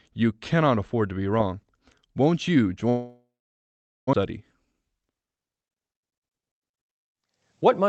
you cannot afford to be wrong. Won't you join study? What must